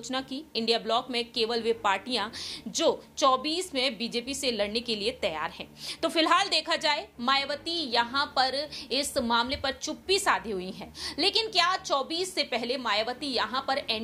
आलोचना की India block में केवल वे पार्टियां जो 24 में बीजेपी से लड़ने के लिए तैयार हैं तो फिलहाल देखा जाए मायावती यहां पर इस मामले पर चुप्पी साधी हुई नहीं है लेकिन क्या 24 से पहले मायावती यहां पर